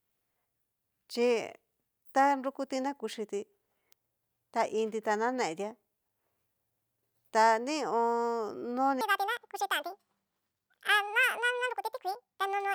chi ta nrukuti na kuchiti ta iinti tá nanetía, ta nión nó nidati na kuchí tanti, ana na nrukuti tikuii, na nono